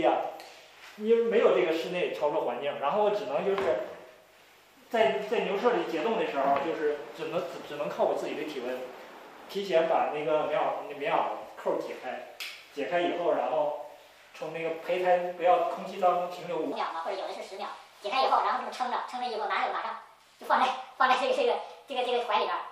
呀，因为没有这个室内操作环境，然后我只能就是在在牛舍里解冻的时候，就是只能只能靠我自己的体温，提前把那个棉袄那棉袄扣解开，解开以后然后。从那个胚胎不要空气当中停留五秒嘛，或者有的是十秒，解开以后，然后这么撑着，撑着衣服，拿下了，马上就放在 放在这个这个这个这个怀里边儿。